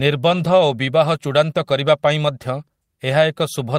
ନିର୍ବନ୍ଧ ଓ ବିବାହ ଚୂଡ଼ାନ୍ତ କରିବା ପାଇଁ ମଧ୍ୟ ଏହା ଏକ ଶୁଭ